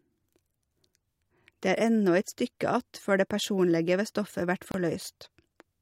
Det er ennå eit stykke att før det personlege ved stoffet vert forløyst.